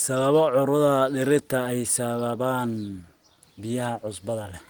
Sababo cudurada dhirta ay sababaan biyaha cusbada leh.